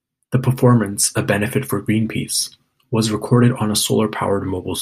The performance, a benefit for Greenpeace, was recorded on a solar-powered mobile